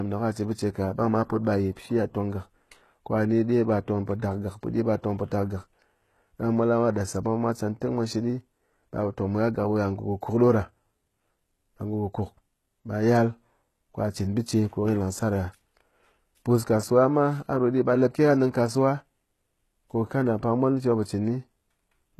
ne ko ghá chɨn bɨce ka be ghá put ɓe ghá ye pi ghá tong gak, ko ghá ni ɗɨr be ghá tong po dak gak putdi be ghá tong po dak gak, ɗang mol ghá mwa kɨ ɗap sap dang mwa chan tɨng mwa nshɨt be ghá po tong meghá gak be ghá ngo kukuk ɗoɗa, ghá ngo kúkúk, ɓe ghá yal ko ghá chɨn bɨce ko kɨne lang sar ghá, pus kasuwa ma ghá rot be ghá lep keghá néng kasuwa ko kandá pak molnu mwa po chɨn kɨni,